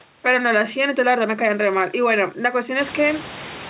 pero no lo hacían, entonces la verdad me caían re mal. Y bueno, la cuestión es que